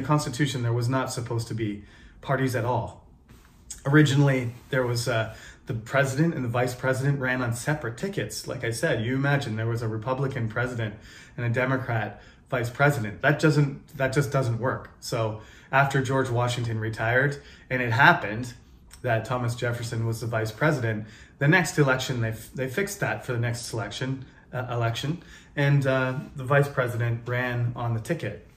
Constitution, there was not supposed to be parties at all. Originally, there was uh, the president and the vice president ran on separate tickets. Like I said, you imagine there was a Republican president and a Democrat vice president. That doesn't that just doesn't work. So after George Washington retired, and it happened that Thomas Jefferson was the vice president, the next election they they fixed that for the next election uh, election, and uh, the vice president ran on the ticket